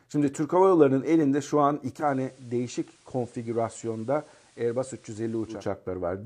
Şimdi Türk Hava Yolları'nın elinde şu an iki tane değişik konfigürasyonda Airbus 350 uçakları var.